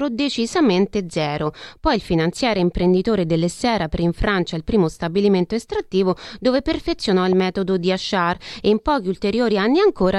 decisamente zero. Poi il finanziere imprenditore dell'Essera per in Francia il primo stabilimento estrattivo dove perfezionò il metodo di Achard e in pochi ulteriori anni ancora